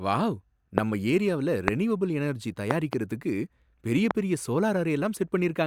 Wow! நம்ம ஏரியாவுல renewable energy தயாரிக்கறதுக்கு பெரிய பெரிய சோலார் அரேலாம் செட் பண்ணிருக்காங்களே,